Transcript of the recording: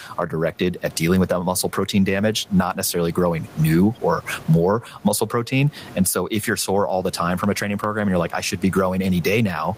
are directed at dealing with that muscle protein damage, not necessarily growing new or more muscle protein. And so if you're sore all the time from a training program and you're like, I should be growing any day now,